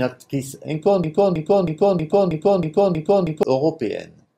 actrice incontournable européenne.